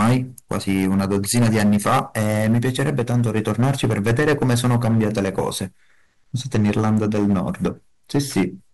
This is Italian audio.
ormai, quasi una dozzina di anni fa, e mi piacerebbe tanto ritornarci per vedere come sono cambiate le cose. Sono stato in Irlanda del Nord. Sì, sì.